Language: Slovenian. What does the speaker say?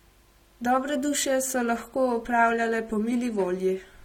Dobre duše so lahko opravljale po mili volji.